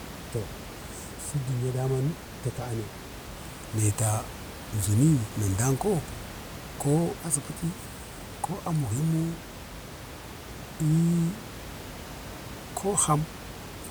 to suden daman taka ne neta zuni na danko ko asibiti ko a mokin ni ko ham